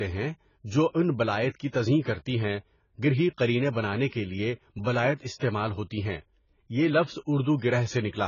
ہیں جو ان بلائط کی تزیئں کرتی ہیں گرہی قرینے بنانے کے لیے بلائط استعمال ہوتی ہیں یہ لفظ اردو گِرہ سے نکلا